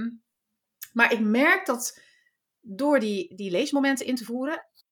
maar ik merk dat door die, die leesmomenten in te voeren,